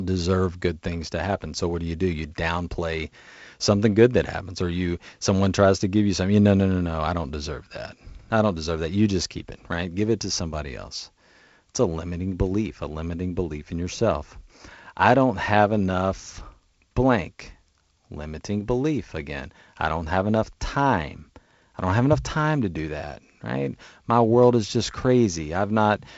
deserve good things to happen. So what do you do? You downplay something good that happens, or you someone tries to give you something. You, no, no, no, no. I don't deserve that. I don't deserve that. You just keep it, right? Give it to somebody else. It's a limiting belief, a limiting belief in yourself. I don't have enough blank. Limiting belief again. I don't have enough time. I don't have enough time to do that right? My world is just crazy. I've not,